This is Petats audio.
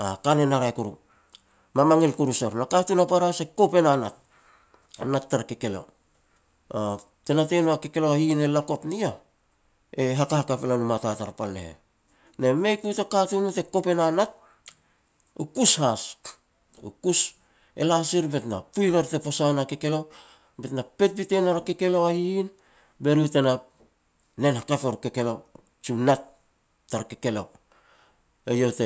A kanen a raeh koru, mamangil koru ser, na katun para has a kop e na nat, a nat tara kekeleo. a te natei nao a kekeleo a hihin e lakop ni ya, e haka hakap e lan u mata tar pal ne heh, ne mei ku ta katun u te kop e na nat, u kus has, u kus e la sir bet na puil ria te posa na kekeleo bet na pet bitein er a kekeleo a hihin. Be ru tena nen hakap er u kekeleo jiu nat tara kekeleo. Eiau te